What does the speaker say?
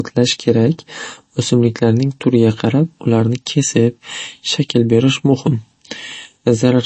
o'g'itlash kerak. O'simliklarning turiga qarab ularni kesib shakl berish muhim va